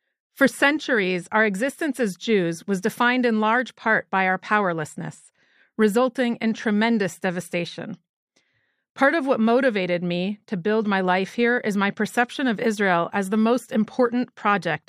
For centuries, our existence as Jews was defined in large part by our powerlessness, resulting in tremendous devastation. Part of what motivated me to build my life here is my perception of Israel as the most important project